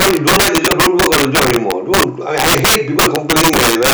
if you don't like the job don't work on the job anymore don't I hate people complaining where wherever